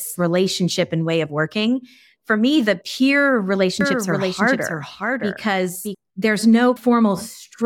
relationship and way of working. For me, the peer relationships are harder because there's no formal structure